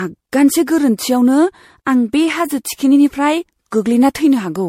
आगानसे गोरोन्थिआवनो, आं बे हाजो थिखिनिनिफ्राय गोग्लैना थैनो हागौ!